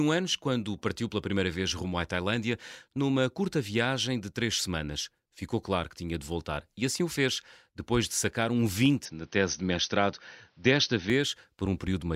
anos quando partiu pela primeira vez rumo à Tailândia, numa curta viagem de três semanas ficou claro que tinha de voltar. E assim o fez, depois de sacar um 20 na tese de mestrado, desta vez por um período